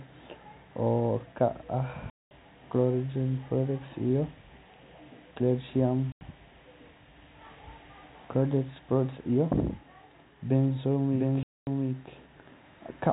oo kala ah chlordiazepoxide iyo clidinium. Chlordiazepoxide waa benzodiazepine ka